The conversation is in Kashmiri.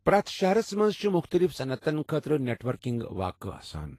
پرٮ۪تھ شہرَس منٛز چِھ مختلف صنعتَن خٲطرٕ نیٹ ورکنگ واقعہٕ آسان۔